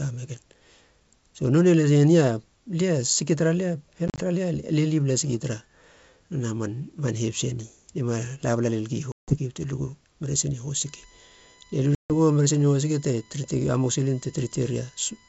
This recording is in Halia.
kamegen. So nonei lasi eni, alia siki tara lie, helt tara lia, lie lib las gia tara nonei a man hebs eni, lie ma la bala lel gi hosiki bate uagu meresin i hosiki, lie lu lasegu meresin i hosiki te trete ria amoksilin te trete ria